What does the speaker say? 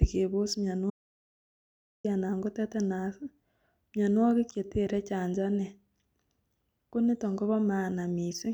kebos mionwokik anan ko tetenus, mionwokik chetere chanjanet, koniton Kobo maana mising,